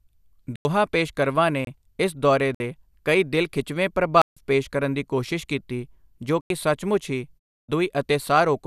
ਦੋਹਾਂ ਪੇਸ਼ਕਰਵਾਂ ਨੇ ਇਸ ਦੌਰੇ ਦੇ ਕਈ ਦਿਲ ਖਿਚਵੇਂ ਪ੍ਰਭਾਵ ਪੇਸ਼ ਕਰਨ ਦੀ ਕੋਸ਼ਿਸ਼ ਕੀਤੀ, ਜੋ ਕੀ ਸਚਮੁੱਚ ਹੀ ਜਾਦੂਈ ਅਤੇ ਸਾਹ ਰੋਕਵੇਂ